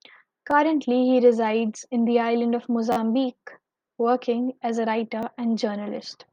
Currently he resides in the Island of Mozambique, working as a writer and journalist.